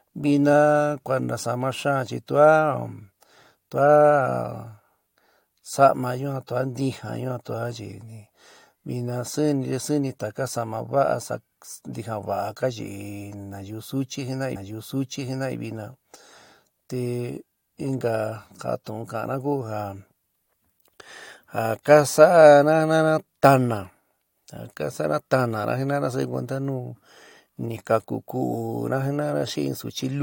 Vina kua nasaáma xaán chi tua tua sa'ama yuán, tua ntijaá ñuan tua chi vina sɨɨn'i sɨɨn'i taka sa'ama va'a ntijaá va'a ka yíi nayú suchi jina'ai vina, te inka ja tu'ún ka'anna ku ja ja ka sa'ana jina'ana tana ja ka sa'ana tananá jina'ána sa'ayo cuenta nu ni ka ku ku'una jinana xi in suchi